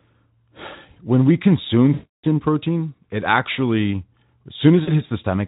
when we consume casein protein it actually as soon as hits the stomach